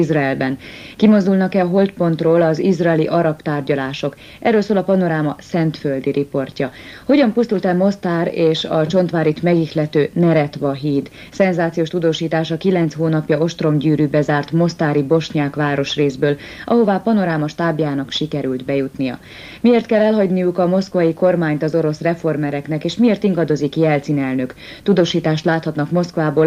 Izraelben? Kimozdulnak-e a holdpontról az izraeli arab tárgyalások? Erről szól a Panoráma Szentföldi riportja. Hogyan pusztult el Mostár és a csontvárit megihlető Neretva híd? Szenzációs tudósítás a kilenc hónapja ostromgyűrűbe zárt Mostári bosnyák városrészből, ahová panoráma stábjának sikerült bejutnia. Miért kell elhagyniuk a moszkvai kormányt az orosz reformereknek, és miért ingadozik Jelcin elnök? Tudósítást láthatnak Moszkvából,